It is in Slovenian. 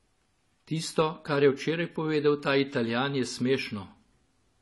Tisto, kar je včeraj povedal ta Italijan, je smešno.